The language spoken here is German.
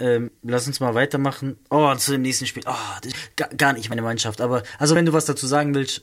ähm, lass uns mal weitermachen. Oh, zu dem nächsten Spiel. Oh, das gar, gar nicht meine Mannschaft. Aber, also, wenn du was dazu sagen willst,